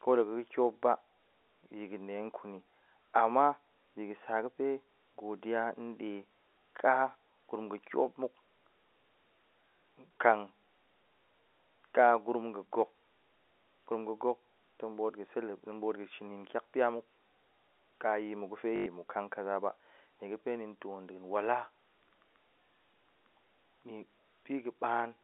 ko la ga̱ tiop ba yi ga̱ ɗe kun yi, ama bi ga̱ ga̱ godiya nḏe ka gurum ga̱ tiop mu kan ka gurum ga̱ gok, gurum gok tong ɓoot pa̱ celebra tong ɓoot pa̱ nin tiak pia muk a yi muk ga̱fe yi muk kang kaza ba, nie ga̱pe nin to ɗa̱a̱n wala nie bi ga̱ ɓa̱a̱n,